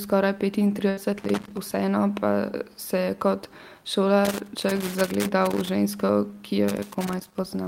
skoraj petintrideset let, vseeno pa se je kot šolarček zagledal v žensko, ki jo je komaj spoznal.